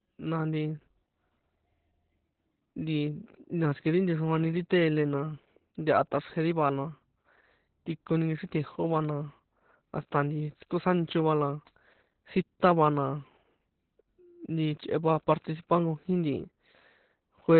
na nti nti más ke ri nchexroani ri tele na taha taxrje ri va a, na tꞌikoni nkexrí tjejó va na hasta tsikosancho va, la sita va, na chꞌe va participar nkojí nti